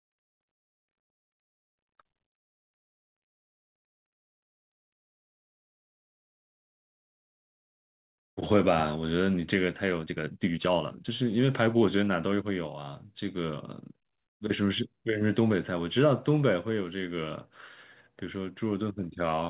不会吧？我觉得你这个太有这个地域骄傲了，就是因为排骨，我觉得哪都会有啊。这个为什么是为什么是东北菜？我知道东北会有这个，比如说猪肉炖粉条，